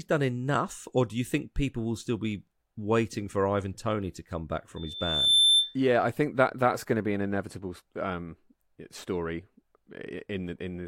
done enough, or do you think people will still be waiting for Ivan Toney to come back from his ban? Yeah, I think that that's going to be an inevitable um, story in the, in the,